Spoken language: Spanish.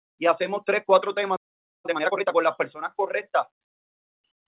y hacemos tres, cuatro temas de manera correcta, con las personas correctas,